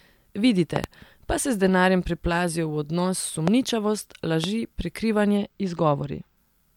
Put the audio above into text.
Vidite, pa se z denarjem priplazijo v odnos sumničavost, laži, prikrivanje, izgovori.